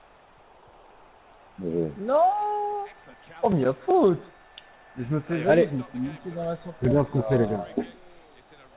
Bien joué. Non Oh mais il faute Je me fais Allez. C'est bien ce qu'on fait les gars.